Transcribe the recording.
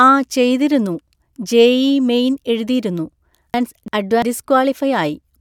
ആ ചെയ്തിരുന്നു. JEE main എഴുതിയിരുന്നു, അഡ്വാൻസ് ഡിസ്ക്വാളിഫയ് ആയി,